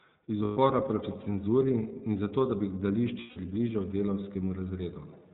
Iz upora proti cenzuri in zato, da bi gledališče približal delavskemu razredu.